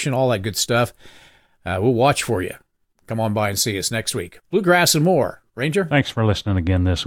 all that good stuff. Uh, we'll watch for you. Come on by and see us next week. Bluegrass and More, Ranger. Thanks for listening again this